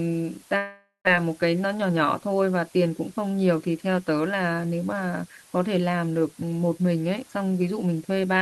đang làm một cái nó nhỏ nhỏ thôi và tiền cũng không nhiều thì theo tớ là nếu mà có thể làm được một mình ấy xong ví dụ mình thuê bạn